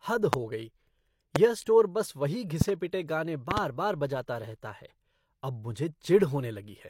हद हो गई! यह स्टोर बस वही घिसे पिटे गाने बार बार बजाता रहता है। अब मुझे चिढ़ होने लगी है।